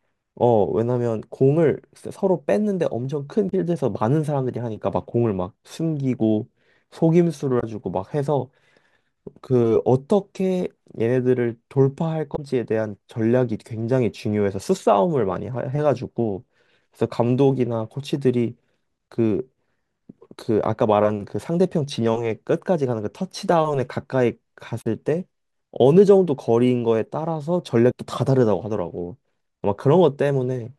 어, 왜냐면 공을 서로 뺐는데 엄청 큰 필드에서 많은 사람들이 하니까 막 공을 막 숨기고 속임수를 해가지고 막 해서 그 어떻게 얘네들을 돌파할 건지에 대한 전략이 굉장히 중요해서 수싸움을 많이 하- 해가지고 그래서 감독이나 코치들이 그 그 아까 말한 그 상대편 진영의 끝까지 가는 그 터치다운에 가까이 갔을 때 어느 정도 거리인 거에 따라서 전략이 또 다 다르다고 하더라고. 아마 그런 것 때문에